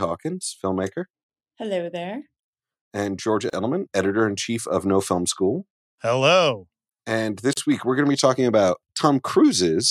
Hawkins, filmmaker. Hello there. And George Edelman, editor in chief of No Film School. Hello. And this week, we're going to be talking about Tom Cruise's